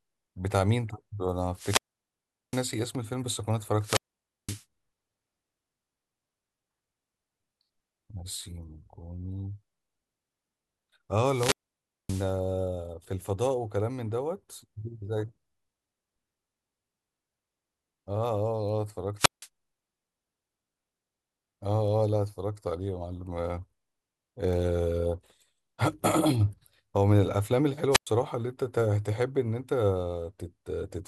بتاع مين طب؟ انا ناسي اسم الفيلم بس اكون اتفرجت ناسي كوني اه آه، في الفضاء وكلام من دوت اه اه اه اتفرجت اه اه لا اتفرجت عليه يا معلم آه آه، هو من الافلام الحلوه بصراحه اللي انت ت- تحب ان انت تت